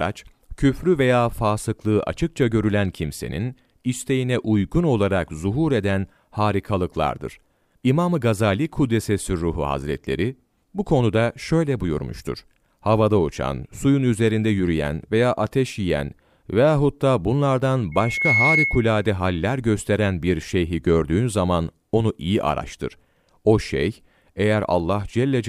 küfrü veya fasıklığı açıkça görülen kimsenin, isteğine uygun olarak zuhur eden harikalıklardır. İmam-ı Gazali Kuddese Sürruhu Hazretleri bu konuda şöyle buyurmuştur. Havada uçan, suyun üzerinde yürüyen veya ateş yiyen veyahut da bunlardan başka harikulade haller gösteren bir şeyhi gördüğün zaman onu iyi araştır. O şeyh, eğer Allah Celle